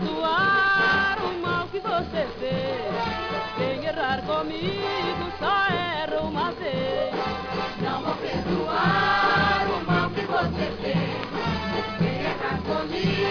perdoar o mal que você fez. Vem errar comigo.